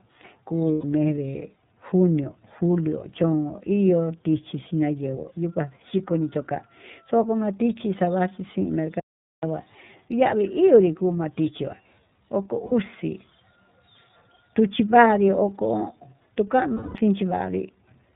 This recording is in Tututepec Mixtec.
kuu me'e vee junió, julio yón ihó tichí xhi nayenguo ihó yo'óka xhiko nixhoká, xhoko matichí xava'a chixhíxi mercancia ngua, yavii iho nrii kuu matichí oko uxi tuchivanrió ko'o tukanuu chinchí vanrí